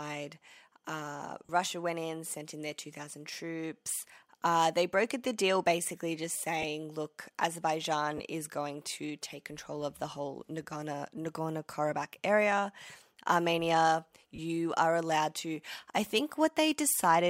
died. Uh, Russia went in, sent in their 2,000 troops. Uh, they brokered the deal basically just saying, look, Azerbaijan is going to take control of the whole Nagorno, Nagorno-Karabakh area. Armenia, you are allowed to. I think what they decided